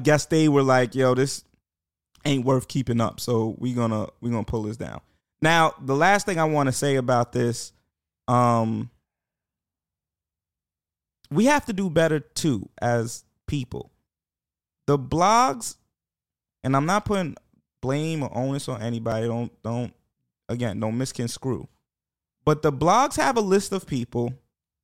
guess they were like, yo, this ain't worth keeping up. So we're gonna we're gonna pull this down. Now, the last thing I want to say about this, um, we have to do better too as people. The blogs, and I'm not putting blame or onus on anybody. Don't don't again don't misconstrue. But the blogs have a list of people